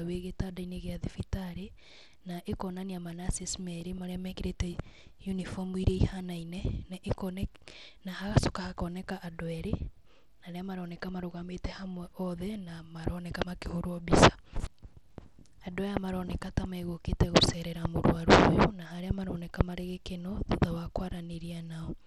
wĩ Gĩtanda-inĩ gĩa thibirtarĩ na ĩkonania ma [cs nurses n merĩ marĩa mekĩrĩte uniform ihanaine na hagacoka hakoneka andũ erĩ arĩa maroneka marũgamĩte hamwe othe na maroneka makĩhũrwo mbica. Andũ aya maroneka ta megũkite gũcerera mũrwaru ũyũ na harĩa maroneka marĩ gĩkeno thutrha wa kwaranĩria nao.